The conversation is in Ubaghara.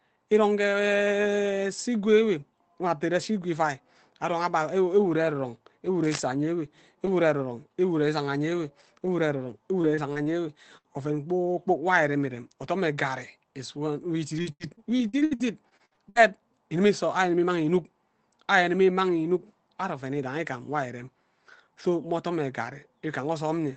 irong esa-igwe enwe nkwa apere esa igwe ivai arong enwe ure eneng erong enwe ure usan any enwe enwe ure ererong enwe ure usan anye enwe oven kpor kpok nwe ari irem irem odom mme garri idit idit bat igim ari igimi imang innuk ari igim imang innuk ari oven nwe idangi igam nwo ari irem so mme odom mme ngarri igaha ozom enye